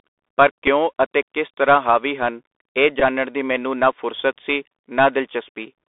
ਪਰ ਕਿਉਂ ਅਤੇ ਕਿਸ ਤਰ੍ਹਾਂ ਹਾਵੀ ਹਨ, ਇਹ ਜਾਣਨ ਦੀ ਮੈਨੂੰ ਨਾ ਫੁਰਸਤ ਸੀ, ਨਾ ਦਿਲਚਸਪੀ.